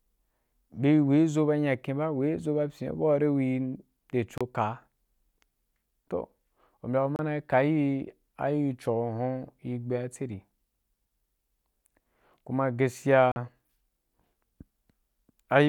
be webe ʒo ba nyaken ba, we be ʒo ya pyen ba abua dal kuri nde co kaa toh u mbya u ma na yii ayi coa hun ri gbe hatsari kuma gaskiya a iri